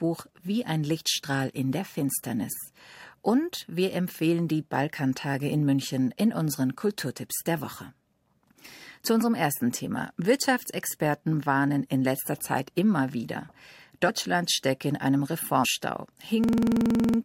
Buch Wie ein Lichtstrahl in der Finsternis. Und wir empfehlen die Balkantage in München in unseren Kulturtipps der Woche. Zu unserem ersten Thema. Wirtschaftsexperten warnen in letzter Zeit immer wieder. Deutschland stecke in einem Reformstau, hinke